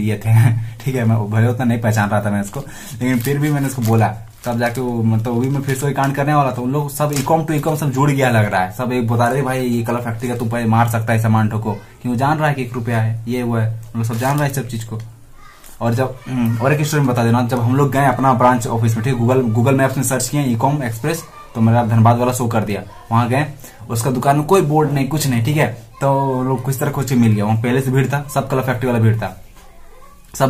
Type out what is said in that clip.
लिए थे ठीक है मैं भले उतना नहीं पहचान रहा था मैं इसको लेकिन फिर भी मैंने इसको बोला तब जाके वो मतलब भी मैं फिर से कांड करने वाला था उन लोग सब इकॉम टू इकॉम सब जुड़ गया लग रहा है सब एक बता रहे भाई ये कलर फैक्ट्री का तू भाई मार सकता है सामान ठोको क्यों जान रहा है कि एक रुपया है ये वो है उन लोग सब जान रहा है सब चीज को और जब हम्म, और एक स्टोरी में बता देना जब हम लोग गए अपना ब्रांच ऑफिस में ठीक गूगल गूगल मैप्स में सर्च किया इकॉम एक्सप्रेस तो मेरा धनबाद वाला शो कर दिया वहां गए उसका दुकान में कोई बोर्ड नहीं कुछ नहीं ठीक है तो लोग कुछ तरह कुछ मिल गया वहां पहले से भीड़ था सब कलर फैक्ट्री वाला भीड़ था सब